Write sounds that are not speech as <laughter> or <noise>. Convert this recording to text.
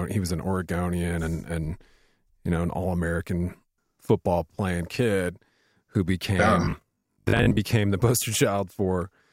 He was an Oregonian and and you know an all American football playing kid who became. Yeah then became the poster <laughs> child for